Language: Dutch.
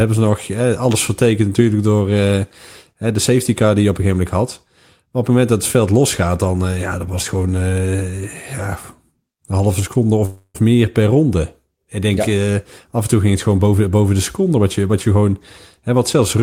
hebben ze nog eh, alles vertekend natuurlijk door eh, de safety car die je op een gegeven moment had. Maar op het moment dat het veld losgaat, dan eh, ja, dat was gewoon eh, ja, een halve seconde of meer per ronde. Ik denk, ja. af en toe ging het gewoon boven, boven de seconde wat je, wat je gewoon Hè, wat zelfs